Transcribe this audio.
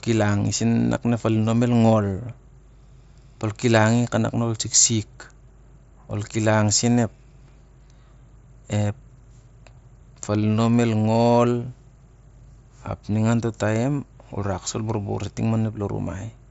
kilangi sen nak na ep falinom el ngol, ap ol kilangi kanak na ol siksik ol kilang sen kanak na ep falinom el falinom el ngol. Ao ning onto taim ol rak sa ol burbur ting on eop lon ramai